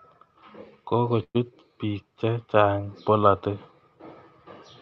Kokochut piik che chang' polotet.